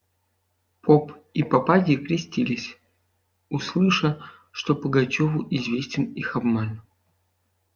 Поп и попадья крестились, услыша, что Пугачеву известен их обман.